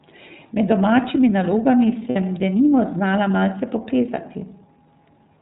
Med domačimi nalogami sem denimo znala malce poplezati.